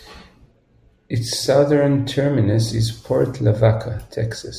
Its southern terminus is Port Lavaca, Texas.